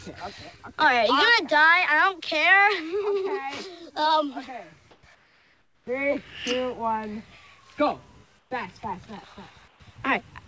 Okay, okay, All right, you're gonna uh, die. I don't care. okay. um. Okay. Three, two, one, go. Fast, fast, fast, fast. All right.